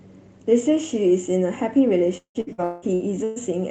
they said she is in a happy relationship while he isn't seeing